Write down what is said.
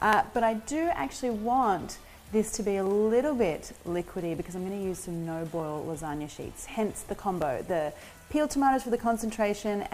Uh, but I do actually want this to be a little bit liquidy because I'm going to use some no-boil lasagna sheets, hence the combo, the peeled tomatoes for the concentration